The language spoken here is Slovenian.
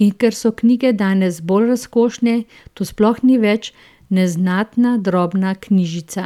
in ker so knjige danes bolj razkošne, to sploh ni več neznatna drobna knjižica.